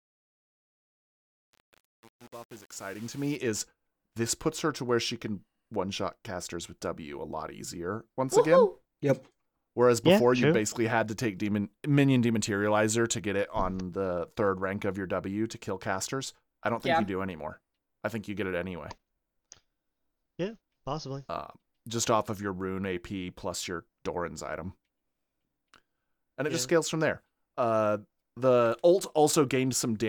that's part of why the AP buff is exciting to me is this puts her to where she can one shot casters with W a lot easier once Woo-hoo. again. Yep. Whereas before yeah, you basically had to take demon minion dematerializer to get it on the third rank of your W to kill casters. I don't think yeah. you do anymore. I think you get it anyway. Yeah, possibly. Uh, just off of your rune AP plus your Doran's item and it yeah. just scales from there. Uh, the ult also gained some